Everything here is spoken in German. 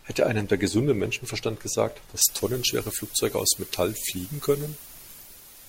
Hätte einem der gesunde Menschenverstand gesagt, dass tonnenschwere Flugzeuge aus Metall fliegen können?